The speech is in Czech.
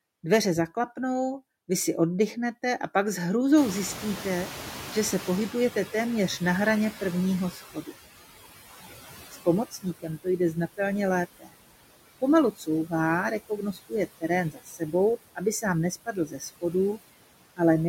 Dveře zaklapnou, vy si oddychnete a pak s hrůzou zjistíte, že se pohybujete téměř na hraně prvního schodu. S pomocníkem to jde znatelně lépe. Pomalu couvá, rekognoskuje terén za sebou, aby sám nespadl ze schodů, ale